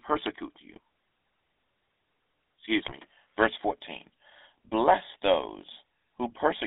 persecute you. Excuse me, verse 14. Bless those who persecute